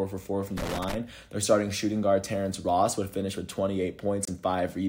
for four from the line. Their starting shooting guard, Terrence Ross, would finish with 28 points and five